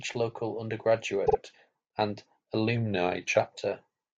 each local undergraduate and alumni chapter.